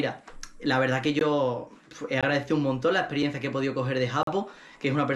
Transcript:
mira, la verdad que yo he agradecido un montón la experiencia que he podido coger de Japo, que es una